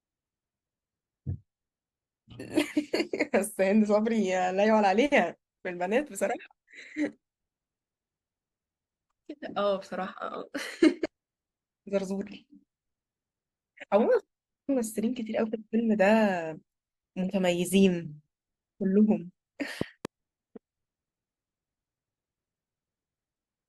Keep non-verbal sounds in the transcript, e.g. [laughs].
[laughs] بس هند صبري لا يعلى عليها في البنات بصراحه اه بصراحه اه [laughs] زرزور عموما في ممثلين كتير قوي في الفيلم ده متميزين كلهم